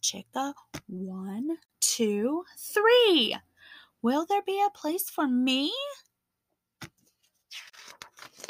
chicka, one, two, three. Will there be a place for me?